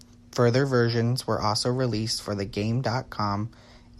Further versions were also released for the Game dot com